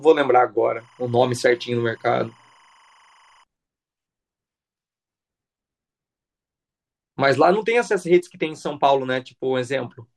vou lembrar agora o nome certinho do mercado. Mas lá não tem essas redes que tem em São Paulo, né? Tipo, um exemplo.